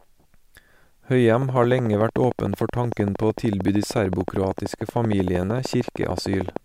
Høyem har lenge vært åpen for tanken på å tilby de serbokroatiske familiene kirkeasyl.